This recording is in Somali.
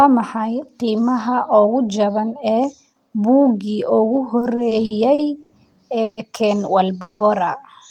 Waa maxay qiimaha ugu jaban ee buuggii ugu horreeyay ee Ken Walbora?